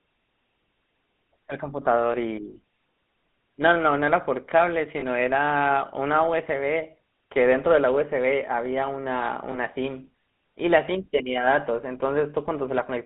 El computador y... No, no, no era por cable, sino era una USB, que dentro de la USB había una, una SIM y la SIM tenía datos, entonces tú cuando se la